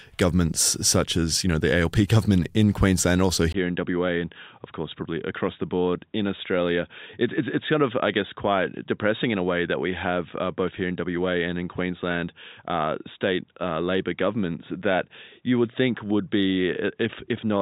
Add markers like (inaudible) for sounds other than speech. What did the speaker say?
governments such as you know the ALP (laughs) government in Queensland, also here in WA, and of course probably across the board in Australia. It, it's it's kind of, I guess, quite depressing in a way that we have uh, both here in WA and in Queensland uh, state uh, Labor governments that you would think would be, if if not